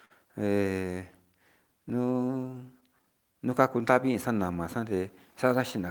he nuu nukakunravi naxana nama xande xada chi